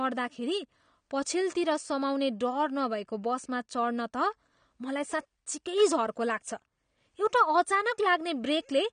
चढ्दाखेरी पछिल्तिर समाउने डर नभएको बसमा चढ्न त मलाई साँच्चिकै झर्को लाग्छ। एउटा अचानक लाग्ने ब्रेकले